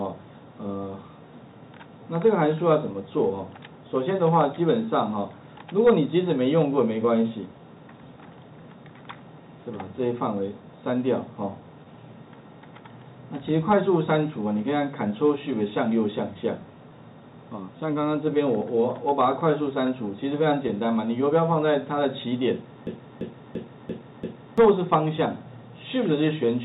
啊。呃，那这个函数要怎么做啊？首先的话，基本上哈，如果你即使没用过，没关系。就把这些范围删掉哈。那其实快速删除啊，你可以按 Ctrl Shift 向右向下。啊，像刚刚这边我我我把它快速删除，其实非常简单嘛。你游标放在它的起点Ctrl 是方向，Shift 是选